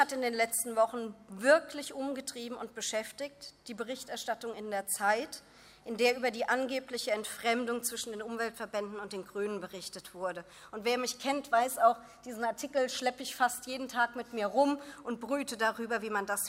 hat in den letzten Wochen wirklich umgetrieben und beschäftigt die Berichterstattung in der Zeit in der über die angebliche Entfremdung zwischen den Umweltverbänden und den Grünen berichtet wurde. Und wer mich kennt, weiß auch, diesen Artikel schleppe ich fast jeden Tag mit mir rum und brüte darüber, wie man das